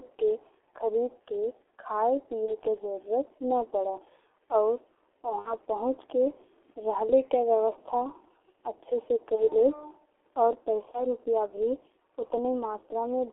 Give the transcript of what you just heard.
के खरीद के खाय पिये के जरूरत न पड़े। और ओह पँहुँच के रहे के व्यवस्था अच्छे से कइ लेब और पैसा रुपया भी ओतने मात्रा में